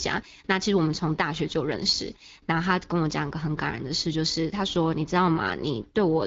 家，那其实我们从大学就认识。然后他跟我讲一个很感人的事，就是他说，你知道吗？你对我